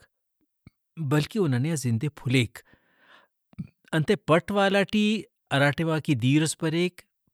بلکہ او ننے آ زندے پُھلیک انتئے پٹ والا ٹی ہرا ٹائما کہ دیر ئس بریک